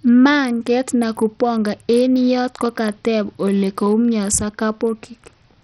Mang'et Nakubonga eng yot kotaben ole koumionso kabokiik